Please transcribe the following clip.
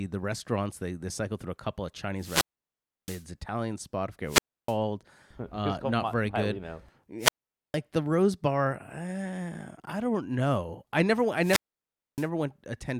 The restaurants, they, they cycled through a couple of Chinese Italian spot. I forget called. Uh, it was uh, called not Ma- very good. Yeah, like the Rose Bar, uh, I don't know. I never, I never went attended